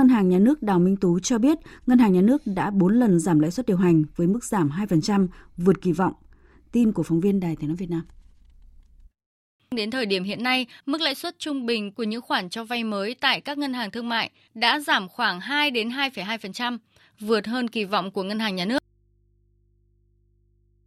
Ngân hàng Nhà nước Đào Minh Tú cho biết Ngân hàng Nhà nước đã 4 lần giảm lãi suất điều hành với mức giảm 2%, vượt kỳ vọng. Tin của phóng viên Đài Tiếng Nói Việt Nam đến thời điểm hiện nay, mức lãi suất trung bình của những khoản cho vay mới tại các ngân hàng thương mại đã giảm khoảng 2 đến 2,2%, vượt hơn kỳ vọng của ngân hàng nhà nước.